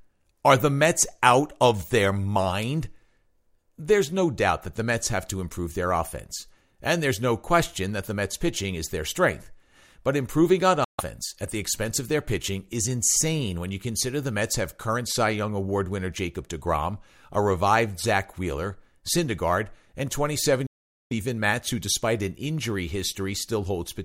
Are the Mets out of their mind? There's no doubt that the Mets have to improve their offense, and there's no question that the Mets' pitching is their strength. But improving on offense at the expense of their pitching is insane when you consider the Mets have current Cy Young Award winner Jacob DeGrom, a revived Zack Wheeler, Syndergaard, and 27 Steven Matz, who, despite an injury history, still holds